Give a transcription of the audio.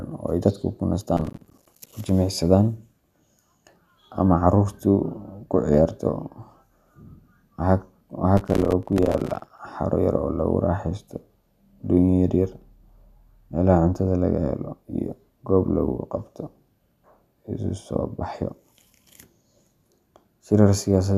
oo ay dadku ku nastaan, ku jimicsadaan, ama carruurtu ku ciyaarto. Waxa kale oo ku yaalla haro yar oo lagu raaxaysto doonyo yaryar, meelaha cuntada laga helo, iyo goob lagu qabto isu soo baxyo, shirar siyaasadeed